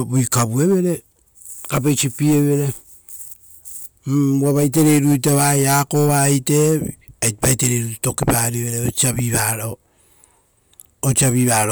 vikavuevere apeisi pievere uu- uva vatere ita vaia, akova, aite, vaitere rutu ita tokipa rivere osa vivaro, osa vivaro